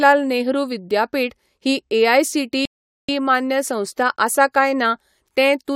नेहरू विद्यापीठ ही एआयसीटीई मान्य संस्था आसा काय ना तें तूं